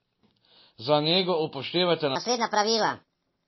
Za nego upoštevajte naslednja pravila.